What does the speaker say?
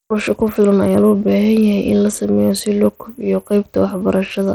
Qorshe ku filan ayaa loo baahan yahay in la sameeyo si loo kobciyo qaybta waxbarashada.